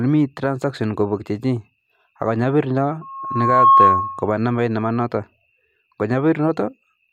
mii transaction kopok chichii akonyapir yoo ole kaiyokto kopa nambait ne manoto, ngo nyapir yoto